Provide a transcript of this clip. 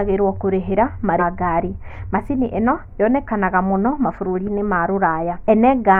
ĩhuthagĩrwo kũrĩhĩra marĩhi ngari, macini ĩno yonekaga muno bũrũrinĩ wa rũraya ene ngari